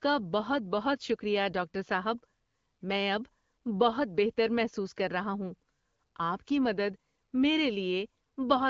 کا بہت بہت شکریہ ڈاکٹر صاحب! میں اب بہت بہتر محسوس کر رہا ہوں۔ آپ کی مدد میرے لیے بہت